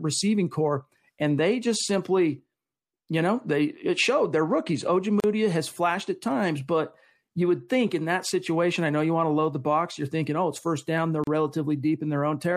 receiving core. And they just simply, you know, they it showed they're rookies. Ojemudia has flashed at times, but you would think in that situation, I know you want to load the box. You're thinking, oh, it's first down. They're relatively deep in their own